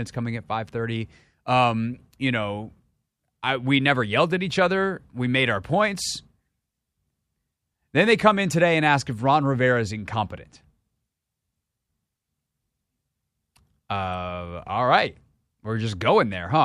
coming at five thirty. Um, you know, I, we never yelled at each other. We made our points. Then they come in today and ask if Ron Rivera is incompetent. Uh, all right, we're just going there, huh?